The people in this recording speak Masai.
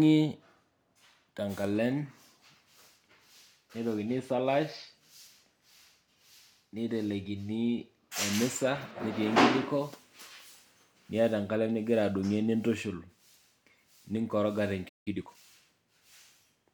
te inkalem, neitikini aisalaach neitelekini emesa, netii enkijiko nieta enkalem nigira adungie nintushul ninkoroga te nkijiko,